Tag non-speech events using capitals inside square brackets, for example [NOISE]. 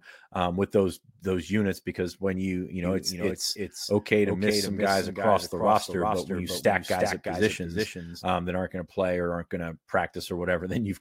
um, with those those units because when you you know it's it's okay to miss some guys across the roster, but when you stack guys at positions um, that aren't going to play or aren't going to practice or whatever, [LAUGHS] then you've